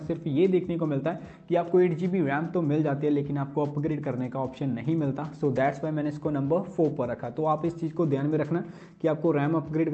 सिर्फ ये देखने को मिलता है कि आपको एट जी बी रैम तो मिल जाती है लेकिन आपको अपग्रेड करने का ऑप्शन नहीं मिलता सो दैट्स वाई मैंने इसको नंबर फोर पर रखा तो आप इस चीज़ को ध्यान में रखना कि आपको रैम अपग्रेड